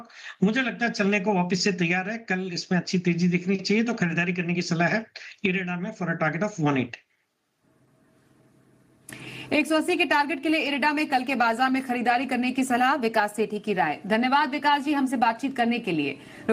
मुझे लगता है चलने को वापस से तैयार है कल इसमें अच्छी तेजी दिखनी चाहिए तो खरीदारी करने की सलाह है इरेडा में for a target of one eighty 180 के टारगेट के लिए इरेडा में कल के बाजार में खरीदारी करने की सलाह विकास सेठी की राय धन्यवाद विकास जी हमसे बातचीत करने के लिए